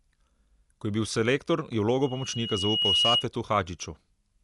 Ko je bil selektor, je vlogo pomočnika zaupal Safetu Hadžiću.